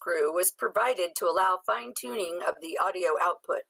screw was provided, to allow fine tuning of the audio output.